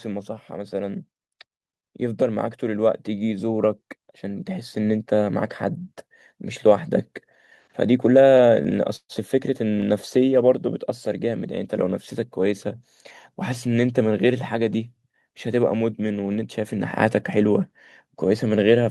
المصحة مثلا يفضل معاك طول الوقت يجي يزورك عشان تحس ان انت معاك حد مش لوحدك فدي كلها إن اصل فكرة النفسية برضو بتأثر جامد يعني انت لو نفسيتك كويسة وحاسس ان انت من غير الحاجة دي مش هتبقى مدمن وان انت شايف ان حياتك حلوة كويسة من غيرها